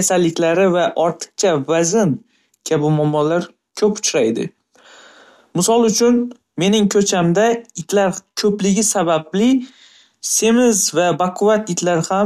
kasalliklari va ortiqcha vazn kabi muammolar ko'p uchraydi. Misol uchun mening ko'chamda itlar ko'pligi sababli semiz va baquvat itlar ham